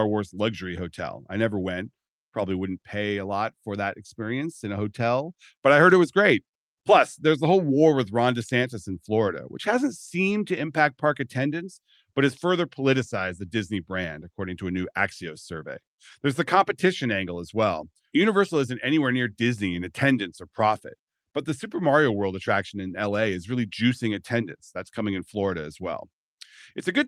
Wars luxury hotel. I never went, probably wouldn't pay a lot for that experience in a hotel, but I heard it was great. Plus, there's the whole war with Ron DeSantis in Florida, which hasn't seemed to impact park attendance, but has further politicized the Disney brand, according to a new Axios survey. There's the competition angle as well. Universal isn't anywhere near Disney in attendance or profit, but the Super Mario World attraction in LA is really juicing attendance. That's coming in Florida as well. It's a good